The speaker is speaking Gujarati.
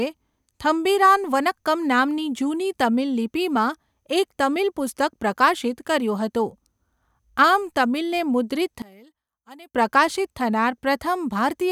'થમ્બિરાન વનક્કમ' નામની જૂની તમિલ લિપિમાં એક તમિલ પુસ્તક પ્રકાશિત કર્યું હતું, આમ, તમિલને મુદ્રિત થયેલ અને પ્રકાશિત થનાર પ્રથમ ભારતીય